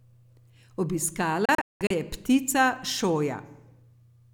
Obiskala ga je ptica šoja.